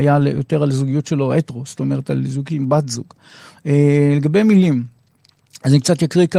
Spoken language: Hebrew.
היה יותר על זוגיות שלו הטרו, זאת אומרת על זוג עם בת זוג. אה, לגבי מילים, אז אני קצת אקריא כמה